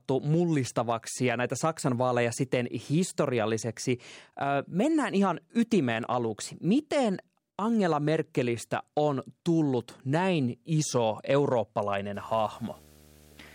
mullistavaksi ja näitä Saksan vaaleja siten historialliseksi. Mennään ihan ytimeen aluksi. Miten Angela Merkelistä on tullut näin iso eurooppalainen hahmo?